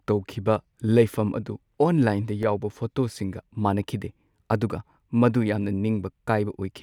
ꯇꯧꯈꯤꯕ ꯂꯩꯐꯝ ꯑꯗꯨ ꯑꯣꯟꯂꯥꯏꯟꯗ ꯌꯥꯎꯕ ꯐꯣꯇꯣꯁꯤꯡꯒ ꯃꯥꯟꯅꯈꯤꯗꯦ, ꯑꯗꯨꯒ ꯃꯗꯨ ꯌꯥꯝꯅ ꯅꯤꯡꯕ ꯀꯥꯏꯕ ꯑꯣꯏꯈꯤ